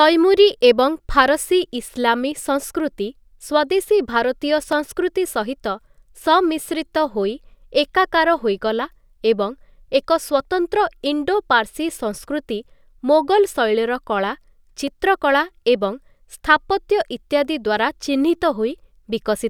ତୈମୁରୀ ଏବଂ ଫାରସୀ ଇସ୍ଲାମୀ ସଂସ୍କୃତି ସ୍ୱଦେଶୀ ଭାରତୀୟ ସଂସ୍କୃତି ସହିତ ସମ୍ମିଶ୍ରିତ ହୋଇ ଏକାକାର ହୋଇଗଲା ଏବଂ ଏକ ସ୍ୱତନ୍ତ୍ର ଇଣ୍ଡୋ ପାର୍ସୀ ସଂସ୍କୃତି ମୋଗଲ୍‌ ଶୈଳୀର କଳା, ଚିତ୍ରକଳା ଏବଂ ସ୍ଥାପତ୍ୟ ଇତ୍ୟାଦି ଦ୍ୱାରା ଚିହ୍ନିତ ହୋଇ ବିକଶିତ